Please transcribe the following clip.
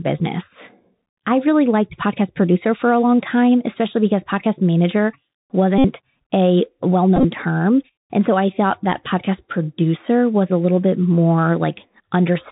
business. I really liked podcast producer for a long time, especially because podcast manager wasn't a well known term. And so I thought that podcast producer was a little bit more like